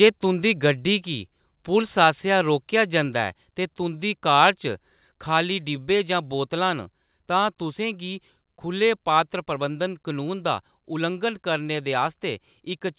जे तुंʼदी गड्डी गी पुलस आसेआ रोकेआ जंदा ऐ ते तुंʼदी कार च खाल्ली डब्बे जां बोतलां न, तां तुसें गी खुले पात्र प्रबंधन कनून दा उल्लंघन करने दे आस्तै इक